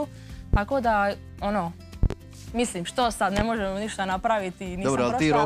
Tako da, ono, Mislim, što sad, ne možemo ništa napraviti, nisam Dobro, ali ti